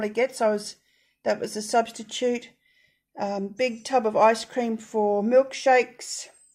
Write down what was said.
get, so was, that was a substitute um, big tub of ice cream for milkshakes,